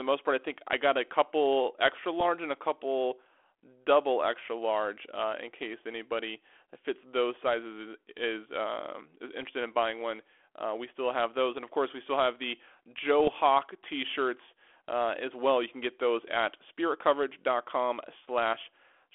most part, I think I got a couple extra large and a couple double extra large uh, in case anybody that fits those sizes is is, um, is interested in buying one. Uh, we still have those, and of course, we still have the JoHawk T-shirts uh, as well. You can get those at spiritcoverage.com/shop.